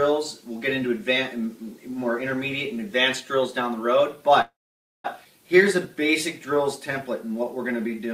drills. We'll get into advanced, more intermediate and advanced drills down the road, but here's a basic drills template and what we're going to be